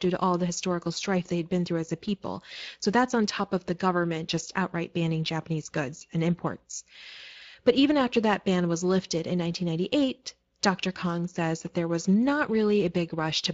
due to all the historical strife they had been through as a people. So that's on top of the government just outright banning Japanese goods and imports. But even after that ban was lifted in 1998, Dr. Kang says that there was not really a big rush to